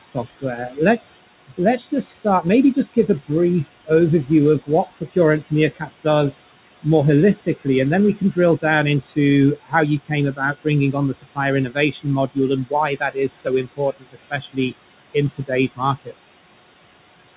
software. Let's let's just start. Maybe just give a brief overview of what Procurence Meercat does more holistically, and then we can drill down into how you came about bringing on the supplier innovation module and why that is so important, especially in today's market.